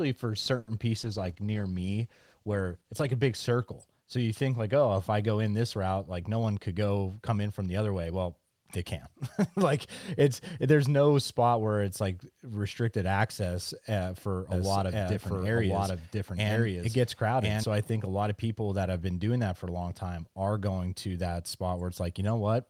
for certain pieces like near me where it's like a big circle. So you think like, oh, if I go in this route, like no one could go come in from the other way. Well, they can. like it's there's no spot where it's like restricted access uh, for a lot of different areas and it gets crowded. So I think a lot of people that have been doing that for a long time are going to that spot where it's like, you know what?